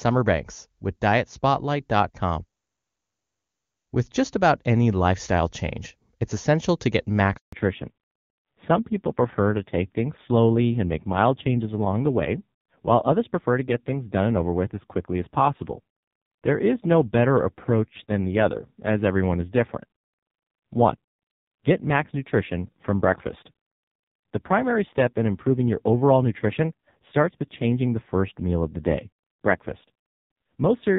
Summer Banks with DietSpotlight.com. With just about any lifestyle change, it's essential to get max nutrition. Some people prefer to take things slowly and make mild changes along the way, while others prefer to get things done and over with as quickly as possible. There is no better approach than the other, as everyone is different. 1. Get max nutrition from breakfast. The primary step in improving your overall nutrition starts with changing the first meal of the day breakfast. Most cereals